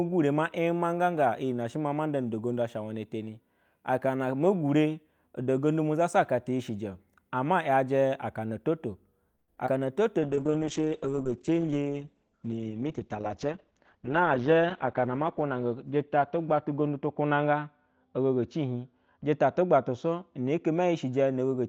gure ma ɪm angaga iyi me she ma manda ma nḏa na da gondu asha wena teni, akana eme gure nda gonlu mu zasa aka ti shije ama yaje yajɛ akana osto aka na oto mu da gondu she ogogo ecenjɛ ni mi bi talace akana amanonga sita todita agbatu kunenga ogogo ecihi toja atua gbadu su ina ile me ishejɛ no ogo